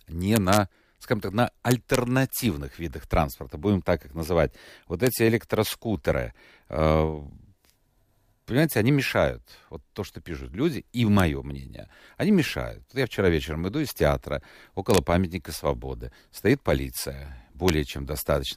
не на скажем так, на альтернативных видах транспорта, будем так их называть. Вот эти электроскутеры, э, понимаете, они мешают. Вот то, что пишут люди, и мое мнение, они мешают. Вот я вчера вечером иду из театра, около памятника свободы. Стоит полиция, более чем достаточно